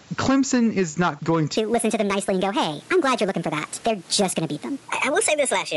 Clemson is not going to listen to them nicely and go, "Hey, I'm glad you're looking for that." They're just going to beat them. I, I will say this last